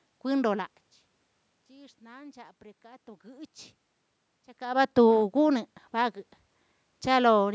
kwinlolach nixnanchapreꞌe atoguiych, chakabataꞌ goon bagə,